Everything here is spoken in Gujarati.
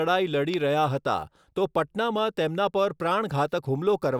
લડાઈ લડી રહ્યા હતા, તો પટનામાં તેમના પર પ્રાણઘાતક હુમલો